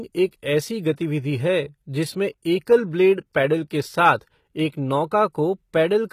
एक ऐसी गतिविधि है जिसमें एकल ब्लेड पैडल के साथ एक नौका को पैडल